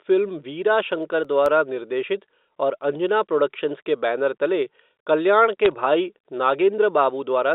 film Veera Shankar द्वारा निर्देशित और अंजना प्रोडक्शंस के बैनर तले कल्याण के भाई नागेंद्र बाबू द्वारा